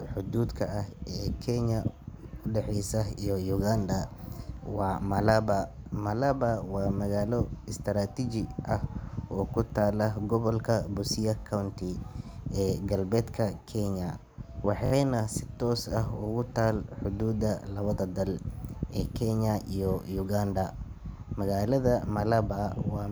xuduudka ah ee u dhexeysa Kenya iyo Uganda waa Malaba. Malaba waa magaalo istaraatiiji ah oo ku taalla gobolka Busia County ee galbeedka Kenya, waxayna si toos ah ugu taal xuduudda labada dal ee Kenya iyo Uganda. Magaalada Malaba waa